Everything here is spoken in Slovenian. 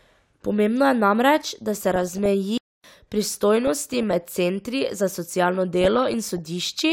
Pomembno je namreč, da se razmeji pristojnosti med centri za socialno delo in sodišči,